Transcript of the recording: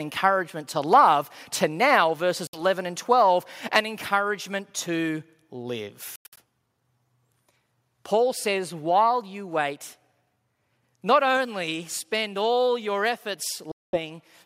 encouragement to love to now, verses 11 and 12, an encouragement to live. Paul says, while you wait, not only spend all your efforts loving,